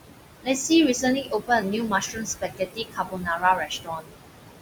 Lissie recently opened a new Mushroom Spaghetti Carbonara Restaurant